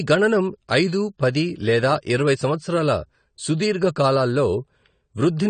గణనం ఐదు, పది లేదా ఇరవై సంవత్సరాల సుదీర్ఘ కాలాల్లో వృద్ధిని